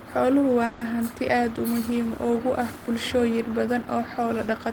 Xooluhu waa hanti aad muhiim ugu ah bulshooyin badan oo xoolo dhaqato